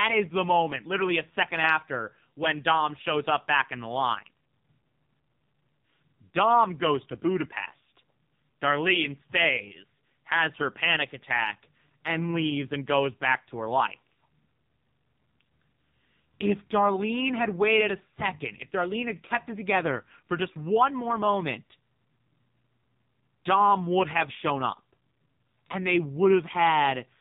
is the moment, literally a second after, when Dom shows up back in the line. Dom goes to Budapest. Darlene stays, has her panic attack, and leaves and goes back to her life. If Darlene had waited a second, if Darlene had kept it together for just one more moment, Dom would have shown up. And they would have had